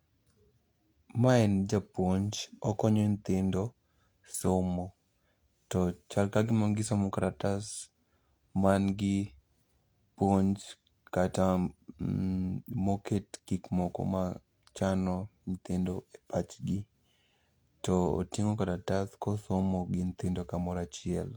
Mae en japuonj. Okonyo nyithindo somo, to chal ka gima gisomo karatas mangi puonj kata moket gikmoko ma chano nyithindo e pach gi. to oting'o karatas kosomo gi nyithindo ka moro achiel.